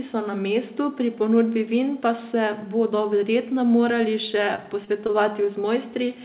so na mestu, pri ponudbi vin pa se bodo verjetno morali še posvetovati z mojstri,